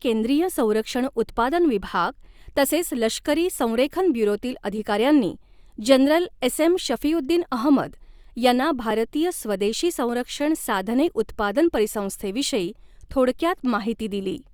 केंद्रीय संरक्षण उत्पादन विभाग तसेच लष्करी संरेखन ब्युरोतील अधिकाऱ्यांनी जनरल एसएम शफीऊद्दीन अहमद यांना भारतीय स्वदेशी संरक्षण साधने उत्पादन परिसंस्थेविषयी थोडक्यात माहिती दिली.